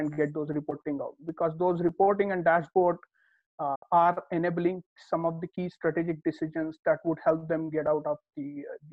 and get those reporting out because those reporting and dashboard uh, are enabling some of the key strategic decisions that would help them get out of the uh,